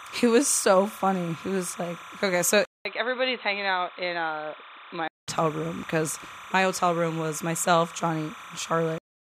He was so funny. He was like, okay, so like everybody's hanging out in uh, my hotel room because my hotel room was myself, Johnny, and Charlotte,